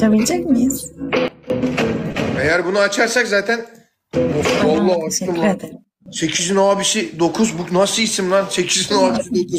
Açabilecek miyiz? Eğer bunu açarsak zaten of tamam, Allah aşkına. Ederim. 8'in abisi 9 bu nasıl isim lan? 8'in abisi